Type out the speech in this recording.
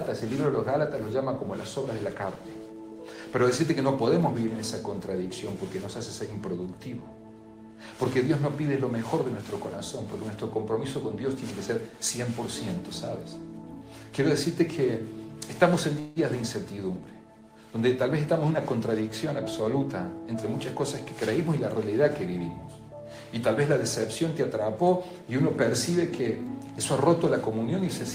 el libro de los Gálatas, lo llama como las obras de la carne. Pero decirte que no podemos vivir en esa contradicción porque nos hace ser improductivo. Porque Dios no pide lo mejor de nuestro corazón, porque nuestro compromiso con Dios tiene que ser 100%, ¿sabes? Quiero decirte que estamos en días de incertidumbre, donde tal vez estamos en una contradicción absoluta entre muchas cosas que creímos y la realidad que vivimos. Y tal vez la decepción te atrapó y uno percibe que eso ha roto la comunión y se